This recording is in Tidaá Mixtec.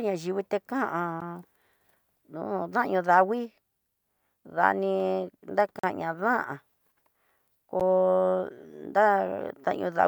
oñadingui tikan no ndaño danguii dani dakaña ndan, ko no ndagui